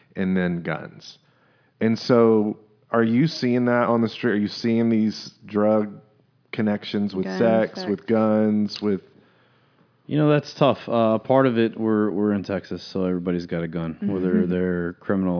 and then guns. And so, are you seeing that on the street? Are you seeing these drug connections with guns, sex, sex, with guns, with you know that's tough. Uh, part of it, we're we're in Texas, so everybody's got a gun, mm-hmm. whether they're criminal